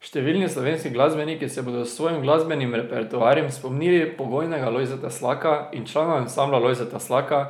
Številni slovenski glasbeniki se bodo s svojim glasbenim repertoarjem spomnili pokojnega Lojzeta Slaka in člana Ansambla Lojzeta Slaka